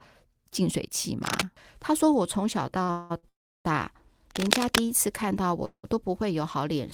净水器吗？”他说：“我从小到大，人家第一次看到我都不会有好脸